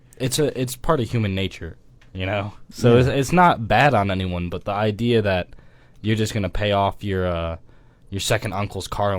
it's a it's part of human nature. You know, so yeah. it's, it's not bad on anyone. But the idea that you're just gonna pay off your uh, your second uncle's car